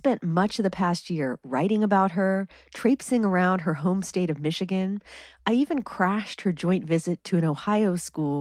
spent much of the past year writing about her, traipsing around her home state of Michigan. I even crashed her joint visit to an Ohio school